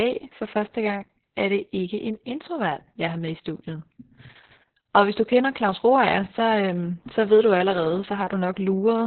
dag for første gang er det ikke en introvert, jeg har med i studiet. Og hvis du kender Claus Roager, så, øhm, så ved du allerede, så har du nok luret,